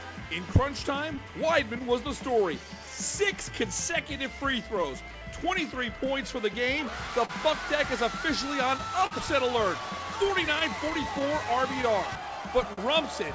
In crunch time, Weidman was the story. Six consecutive free throws, 23 points for the game. The Buck Deck is officially on upset alert. 49-44 RBR. But Rumson